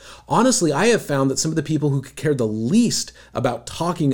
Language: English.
Honestly, I have found that some of the people who care the least about talking